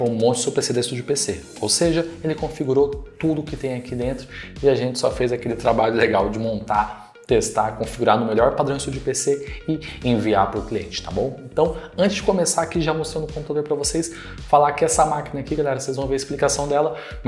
é um monte sobre CD Studio PC. Ou seja, ele configurou tudo que tem aqui dentro e a gente só fez aquele trabalho legal de montar, testar, configurar no melhor padrão Studio PC e enviar para o cliente, tá bom? Então, antes de começar aqui já mostrando o computador para vocês, falar que essa máquina aqui, galera, vocês vão ver a explicação dela,